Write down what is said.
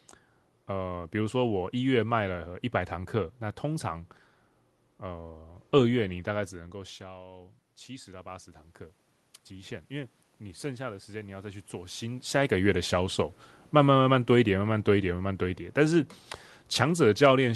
呃，比如说我一月卖了一百堂课，那通常，呃，二月你大概只能够销七十到八十堂课极限，因为你剩下的时间你要再去做新下一个月的销售，慢慢慢慢堆叠，慢慢堆叠，慢慢堆叠。但是强者教练销